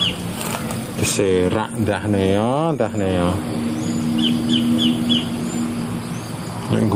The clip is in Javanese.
Diserak ndah ne yo, ndah ne yo. Nek